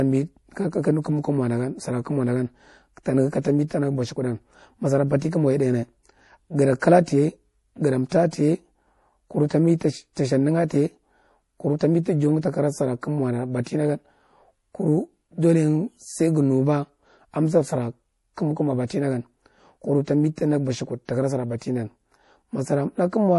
sira kig mwanda gam, jata ka tambi ta nan bashu kudanga ma si balthi kigmwa ye dainga atda kakta, gada mta taye, kunu tambi ta shandanga ataye kurru tambi ta jauranga takwa sara kig mwa batinda gan, kuru dolenga sai ga nnba takara sara kig mwa amsar sara kig masa bati nda gan, kuma tambi ta nag bashukuɗur sara kig mwa bati nda gan, kuma tambi ta nag